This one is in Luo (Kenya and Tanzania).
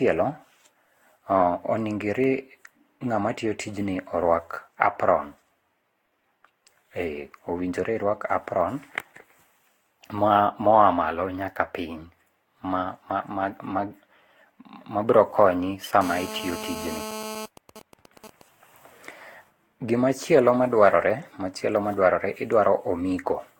onigi ng'ama tiyo tijni orwak apron e owinjore irwak apron moya malo nyaka piny ma biro konyi sama itiyo tijni. Gimachielo madwarore machielo maduarore idwaro omiko,